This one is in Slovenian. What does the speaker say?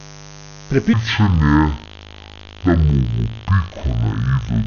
Prepričan je, da mu bo piko na i